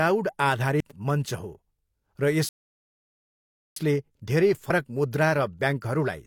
cloud आधारित मञ्च हो, र यसले धेरै फरक मुद्रा र ब्याङ्कहरूलाई